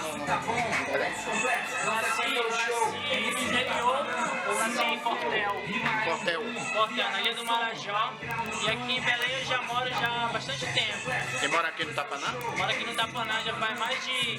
no... bom, peraí Nasceu é o show MC de Tapanã, sinta o flow Rima é dom, Hortana, ali é do Marajó. E aqui em Belém eu já moro já há bastante tempo. Você mora aqui no Tapaná? Moro aqui no Tapaná já faz mais de